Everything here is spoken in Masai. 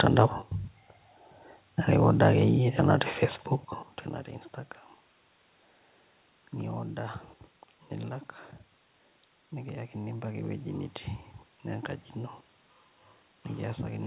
tormutandao naa aiorder akeyie ena te facebook enaa te instagram ni order , nilak nikiyakini mpaka ewueji nitii enaa enkaji ino nikiasakini